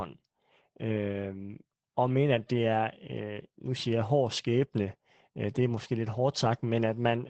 Øh, og mener, at det er, øh, nu siger jeg hård skæbne, øh, det er måske lidt hårdt sagt, men at, man,